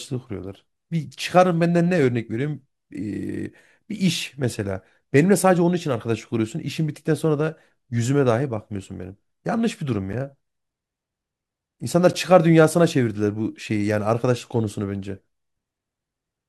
kuruyorlar. Bir çıkarın benden ne örnek vereyim? Ee, bir iş mesela. Benimle sadece onun için arkadaşlık kuruyorsun. İşin bittikten sonra da yüzüme dahi bakmıyorsun benim. Yanlış bir durum ya. İnsanlar çıkar dünyasına çevirdiler bu şeyi yani arkadaşlık konusunu bence.